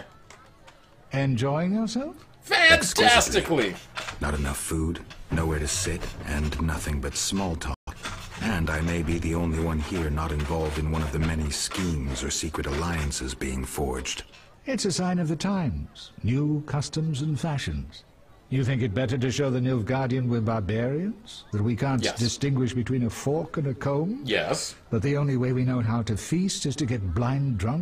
Enjoying yourself? Fantastically! Not enough food, nowhere to sit, and nothing but small talk. And I may be the only one here not involved in one of the many schemes or secret alliances being forged. It's a sign of the times. New customs and fashions. You think it better to show the Nilfgaardian we're barbarians? That we can't yes. distinguish between a fork and a comb? Yes. That the only way we know how to feast is to get blind drunk